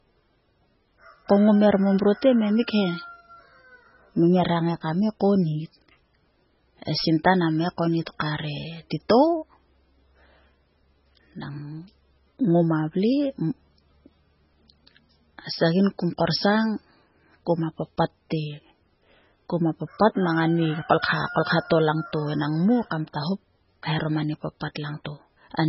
ngom momrot he her ememmik he. Ngim hera ngai kam ngai konnit. E sinta nam ngai konnit kre titou. Nang ngoma vle e segain kom korsang kpapate koma papat mang ani kolkha to. A kolkha to ngoma kam hop kaeharom